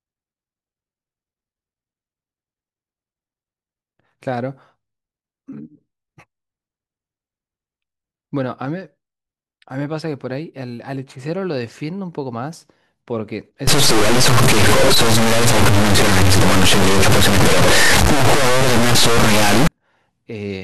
Claro. Mm, Bueno, a mí, A mí me pasa que por ahí al, al hechicero lo defiendo un poco más, porque esos igual, esos que es co- son similares a los que yo menciono, de que se toman 88 pociones, pero un jugador de mazo real eh,